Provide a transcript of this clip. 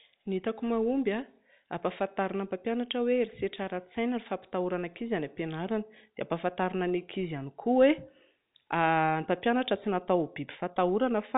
Ny hitako mahomby ampahafantarina ny mpampianatra hoe herisetra ara-tsaina ny fampitahorana ankizy any am-pianarana dia ampahafantarina ny ankizy ihany koa hoe ny mpampianatra tsy natao ho biby fahatahorana fa